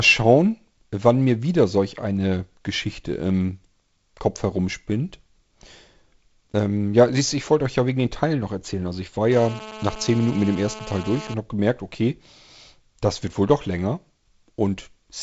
schauen, wann mir wieder solch eine Geschichte im Kopf herumspinnt. Ähm, ja, siehst du, ich wollte euch ja wegen den Teilen noch erzählen. Also ich war ja nach 10 Minuten mit dem ersten Teil durch und habe gemerkt, okay, das wird wohl doch länger. Und